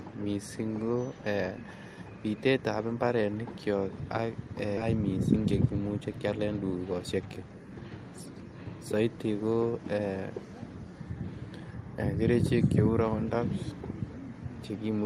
missing ko ee bitetab mbarenikyok ak yach missing chekimuche kyal en tugoshekyok, soiti ko kerichek che uu roundap chekimuche